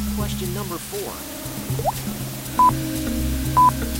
question number four.